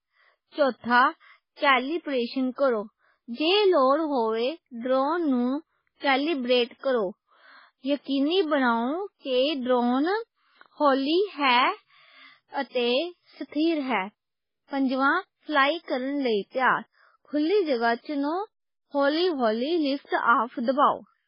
کیلیبریشن کرو، جے لوڑ ہوئے، ڈرون نوں کیلیبریٹ کرو۔ یقینی بناؤ کہ ڈرون ہولی ہے تے ستھیر ہے۔ فلائی کرنے لئی تیار۔ کھلی جگہ تے ہولی ہولی لفٹ آف کرو۔